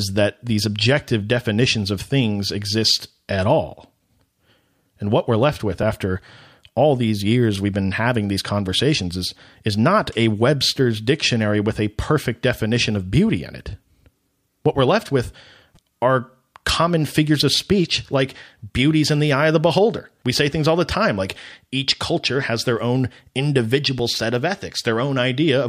is that these objective definitions of things exist at all. And what we're left with after all these years we've been having these conversations is, is not a Webster's dictionary with a perfect definition of beauty in it. What we're left with are common figures of speech like "beauties in the eye of the beholder. We say things all the time like each culture has their own individual set of ethics, their own idea of